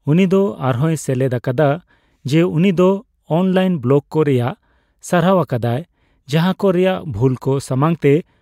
ᱩᱱᱤ ᱫᱚ ᱟᱨᱦᱚᱸᱭ ᱥᱮᱞᱮᱫ ᱟᱠᱟᱫᱟ ᱡᱮ ᱩᱱᱤ ᱫᱚ ᱚᱱᱞᱟᱭᱤᱱ ᱵᱞᱚᱜᱽ ᱠᱚ ᱨᱮᱭᱟᱜ ᱥᱟᱨᱦᱟᱣ ᱟᱠᱟᱫᱟᱭ ᱡᱟᱦᱟᱸ ᱠᱚ ᱨᱮᱭᱟᱜ ᱵᱷᱩᱞ ᱠᱚ ᱥᱟᱢᱟᱝ ᱛᱮᱭ